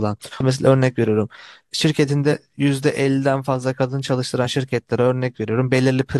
falan mesela örnek veriyorum şirketinde %50'den fazla kadın çalıştıran şirketlere örnek veriyorum belirli